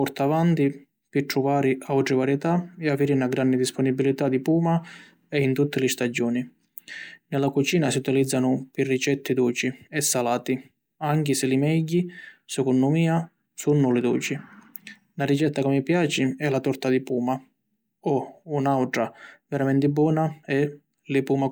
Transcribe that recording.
porta avanti pi truvari autri varietà e aviri na granni disponibilità di puma e in tutti li stagiuni. Ni la cucina si utilizzanu pi ricetti duci e salati anchi si li megghi, secunnu mia, sunnu li duci. Na ricetta ca mi piaci e la torta di puma o una autra veramenti bona è li puma